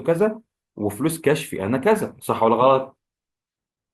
كذا وفلوس كشفي انا كذا صح ولا غلط